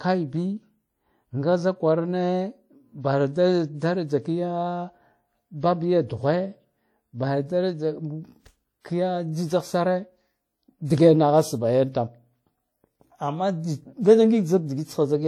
kai bi nga zak kwarane bara ki daraja ki bab ya duheve bara daraja kiya tsitsah sane dige naha sbba yane tam amma tsitsa nge na ngig digit tsha zak